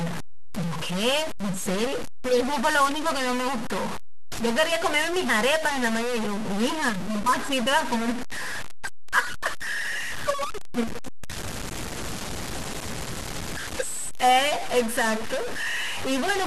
Y yo, ¿qué? ¿En serio? Y eso fue lo único que no me gustó. Yo quería comerme mis arepas en la mañana y yo, mija, ¿cómo así te vas a comer? una-?" Eh, exacto. Y bueno,